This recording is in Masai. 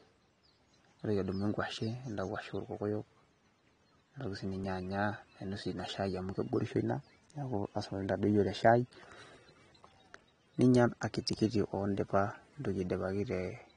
naitoki adumu eng'washe enda kwashe orkokoyo naitoki sininye anya nainosie ina shai amu kegorisho ina neeku lazima pee intadoyio te shai ninya akitikiti o ndipa nintoki aidipaki